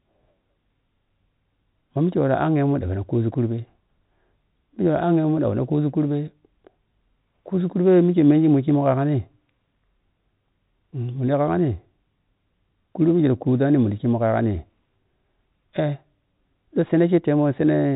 ma mike woro anghemu ɗan phiran kuzii kurɓe mike wor anghe mu ɗan mine kuzio kurɓoo kuzii kurbe mike mengi mi yi ki mun ka yaggai eh mun ɗan mi yi ka yaggai kurbe mike dan ku zanni mun da yi kimu ka yaggani eh dɗa seen eke temo seeae